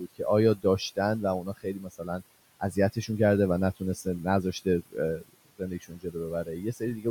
بود که آیا داشتن و اونا خیلی مثلا اذیتشون کرده و نتونسته نذاشته زندگیشون جلو ببره یه سری دیگه